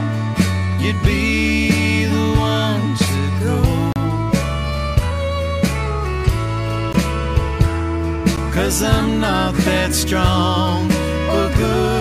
be the one to Cause I'm not that strong or